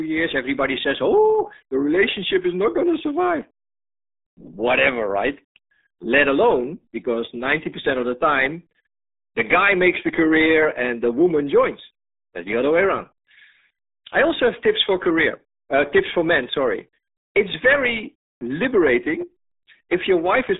years. Everybody says, oh, the relationship is not going to survive. Whatever, right? let alone because 90% of the time, the guy makes the career and the woman joins. That's the other way around. I also have tips for career, uh, tips for men, sorry. It's very liberating if your wife is